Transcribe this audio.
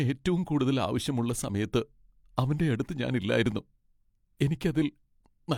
ഏറ്റവും കൂടുതൽ ആവശ്യമുള്ള സമയത്ത് അവന്റെയടുത്ത് ഞാൻ ഇല്ലായിരുന്നു, എനിക്ക് അതിൽ